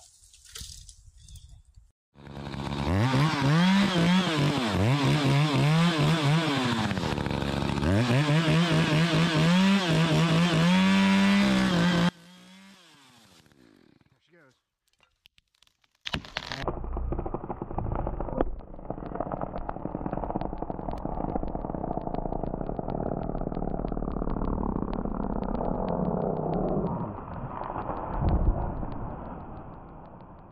she goes.